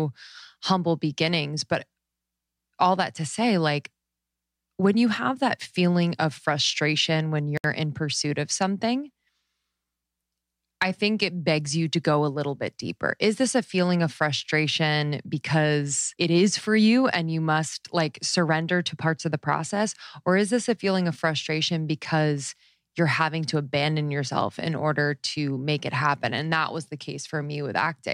humble beginnings, but all that to say, like, when you have that feeling of frustration when you're in pursuit of something, I think it begs you to go a little bit deeper. Is this a feeling of frustration because it is for you and you must like surrender to parts of the process? Or is this a feeling of frustration because you're having to abandon yourself in order to make it happen and that was the case for me with acting